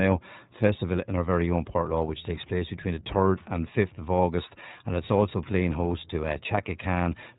Now festival in our very own Portlaw, which takes place between the 3rd and 5th of August. And it's also playing host to uh, Chaka Khan,